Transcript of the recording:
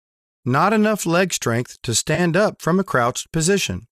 not enough leg strength to stand up from a crouched position.